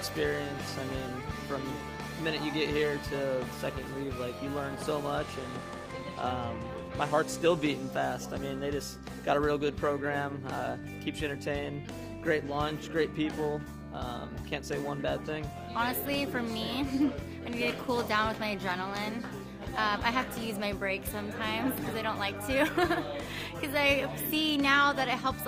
experience. I mean, from the minute you get here to the second leave, like you learn so much, and um, my heart's still beating fast. I mean, they just got a real good program. Uh, keeps you entertained. Great lunch. Great people. Um, can't say one bad thing. Honestly, for me, I need to cool down with my adrenaline. Um, I have to use my brake sometimes because I don't like to. Because I see now that it helps